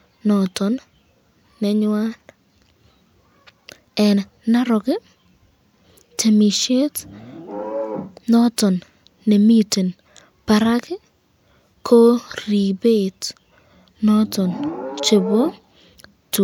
noton nenywan ,eng narok temisyet noton nemiten barak ko ripet noton nebo